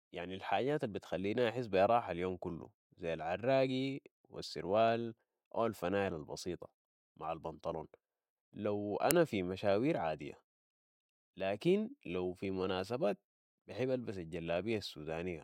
يعني الحاجات البتخليني أحس براحة اليوم كلو زي العراقي والسروال او الفنايل البسيطة مع البنطلون لو أنا في مشاوير عادية لكن لو في مناسبات بحب ألبس الجلابية سودانية